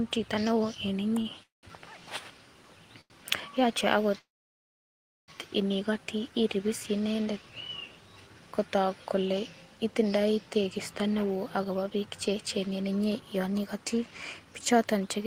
chito neoo en inyee, yoche agot inikotii iripsii inendet kotok kole itindoi tekisto neo agobo biik ch eeechen en inye yon igotii bichoton che